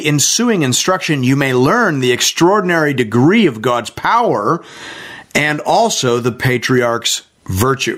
ensuing instruction you may learn the extraordinary degree of God's power and also the patriarch's virtue.